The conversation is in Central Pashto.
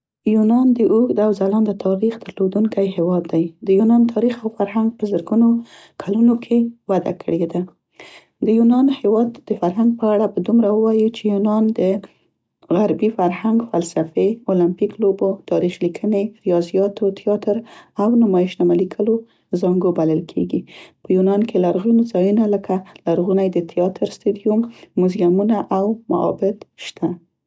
یونان د اوږد او ځلانده تاریخ درلودونکی هیواد دی. د یونان تاریخ او فرهنګ په د زرګونو کلونو کې وده کړې ده. د یونان هیواد د فرهنګ په اړه به دومره ووایو چې یونان دې غربي فرهنګ، فلسفې، المپیک لوبو، تاریخ لیکنې، ریاضیاتو، تياتر او نمایشنامه لیکلو زانګو بلل کیګي. په یونان کې لرغوني ځایونه لکه لرغونی د تياتر ستدیوم، موزیمونه او معابد شته.